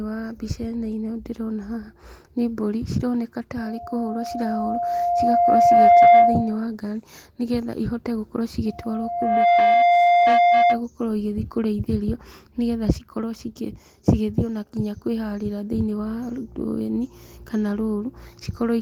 wa mbica ĩno ndĩrona haha, nĩ mbũri cironekana tarĩ kũhũrwo cirahũrwo, cigakorwo cigĩkĩrwo thĩiniĩ wa ngari, nĩgetha ihote gũkorwo igĩtwarwo kũndũ kũngĩ, kũrĩa ikũhota gũthiĩ kũrĩithĩrio, nĩgetha cikorwo ciki thiĩ ona kwĩharĩra thĩiniĩ wa kana rũru cikorwo